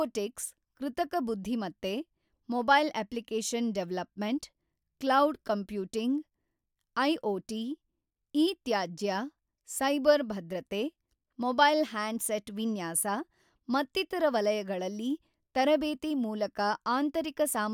robotics, ಕೃತಕ ಬುದ್ದಿಮತ್ತೆ, mobile application development, cloud computing, IoT, e ತ್ಯಾಜ್ಯ, ಸೈಬರ್ ಭದ್ರತೆ, ಮೊಬೈಲ್ ಹ್ಯಾಂಡ್ ಸೆಟ್ ವಿನ್ಯಾಸ ಮತ್ತಿತರ ವಲಯಗಳಲ್ಲಿ ತರಬೇತಿ ಮೂಲಕ ಆಂತರಿಕ